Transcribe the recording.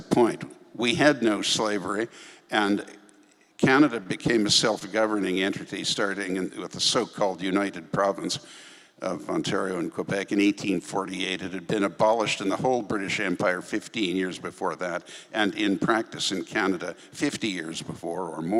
point. We had no slavery, and Canada became a self governing entity starting in, with the so called United Province of Ontario and Quebec in 1848. It had been abolished in the whole British Empire 15 years before that, and in practice in Canada 50 years before or